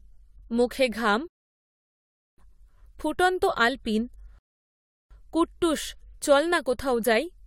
মুখে ঘাম, ফুটন্ত আলপিন, কূট্টুস চল না কোথাও যাই